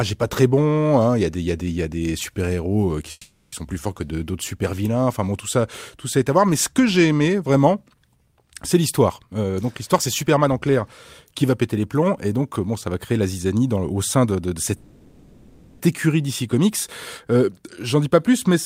est pas très bon. Hein, il y a des, il y des, il y a des super héros euh, qui sont plus forts que d'autres super vilains. Enfin bon, tout ça, tout ça est à voir. Mais ce que j'ai aimé vraiment c'est l'histoire. Euh, donc l'histoire, c'est Superman en clair qui va péter les plombs et donc euh, bon, ça va créer la zizanie dans, au sein de, cette écurie d'ici Comics. Euh, j'en dis pas plus, mais